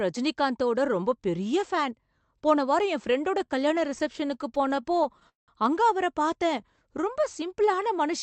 ரஜினிகாந்த்தோட ரொம்ப பெரிய்ய ஃபேன். போன வாரம் என் ஃபிரண்டோட கல்யாண ரிசப்ஷனுக்கு போனப்போ அங்க அவரப் பார்த்தேன், ரொம்ப சிம்பிளான மனுஷன்."